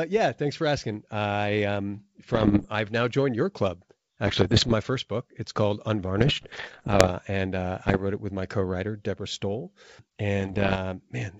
but yeah, thanks for asking. I um, from I've now joined your club. Actually, this is my first book. It's called Unvarnished, uh, and uh, I wrote it with my co-writer Deborah Stoll. And uh, man,